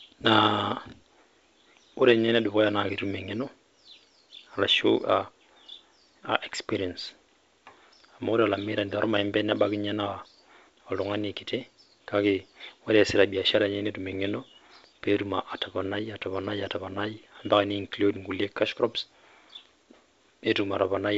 naa ore ninye enedukuya naa ketum engeno arashu experience amu ore olamirani lormaembe nebaiki ninye naa kiti kake ore easita biashara enye netum engeno , petum atoponai , ampaka niinclude nkulie cash crops , petum atoponai